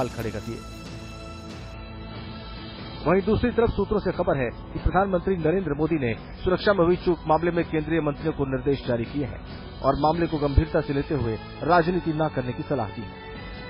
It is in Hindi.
खड़े कर दिए वहीं दूसरी तरफ सूत्रों से खबर है कि प्रधानमंत्री नरेंद्र मोदी ने सुरक्षा में हुई चूक मामले में केंद्रीय मंत्रियों को निर्देश जारी किए हैं और मामले को गंभीरता से लेते हुए राजनीति न करने की सलाह दी है